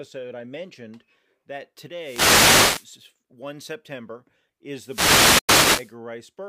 episode I mentioned that today, 1 September, is the birthday of Edgar Rice